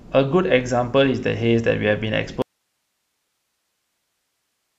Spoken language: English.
a good example is the haze that we have been exposed